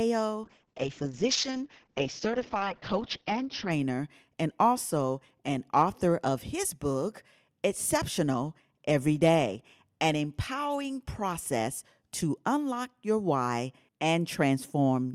a physician, a certified coach and trainer, and also an author of his book, Exceptional Every Day An Empowering Process to Unlock Your Why and Transform